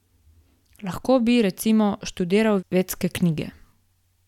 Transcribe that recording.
Lahko bi, recimo, študiral vedske knjige.